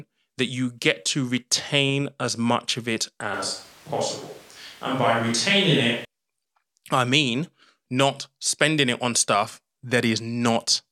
that you get to retain as much of it as possible. And by retaining it, I mean not spending it on stuff that is not